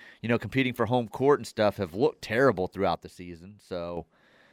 you know, competing for home court and stuff have looked terrible throughout the season. So